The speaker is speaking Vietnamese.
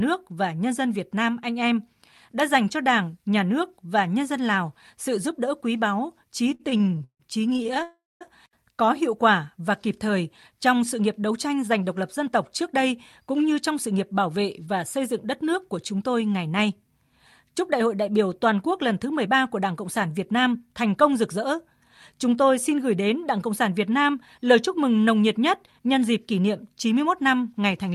nước và nhân dân Việt Nam anh em đã dành cho Đảng, Nhà nước và nhân dân Lào sự giúp đỡ quý báu, trí tình, trí nghĩa, có hiệu quả và kịp thời trong sự nghiệp đấu tranh giành độc lập dân tộc trước đây cũng như trong sự nghiệp bảo vệ và xây dựng đất nước của chúng tôi ngày nay. Chúc Đại hội đại biểu toàn quốc lần thứ 13 của Đảng Cộng sản Việt Nam thành công rực rỡ, Chúng tôi xin gửi đến Đảng Cộng sản Việt Nam lời chúc mừng nồng nhiệt nhất nhân dịp kỷ niệm 91 năm ngày thành